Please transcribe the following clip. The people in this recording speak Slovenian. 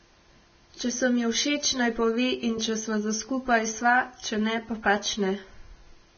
Če sem ji všeč, naj pove in če sva za skupaj sva, če ne pa pač ne.